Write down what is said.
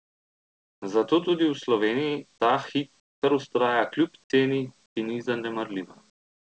Zato tudi v Sloveniji ta hit kar vztraja kljub ceni, ki ni zanemarljiva.